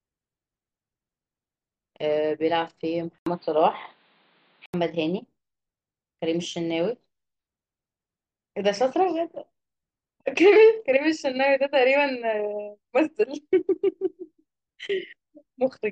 أه بيلعب في محمد صلاح محمد هاني كريم الشناوي إيه ده شاطرة بجد كريم كريم الشناوي ده تقريبا آه، ممثل مخرج